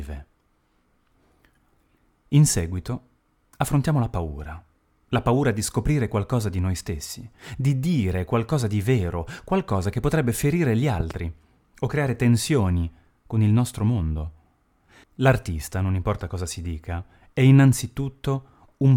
vive. In seguito affrontiamo la paura, la paura di scoprire qualcosa di noi stessi, di dire qualcosa di vero, qualcosa che potrebbe ferire gli altri o creare tensioni con il nostro mondo. L'artista, non importa cosa si dica, è innanzitutto un